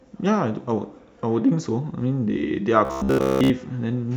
ya I would I would think so I mean they they are conservative and then